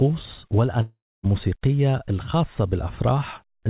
الطقوس والأنماط الموسيقية الخاصة بالأفراح